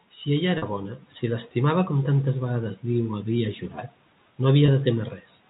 Si ella era bona, si l'estimava com tantes vegades li ho havia jurat, no havia de témer res.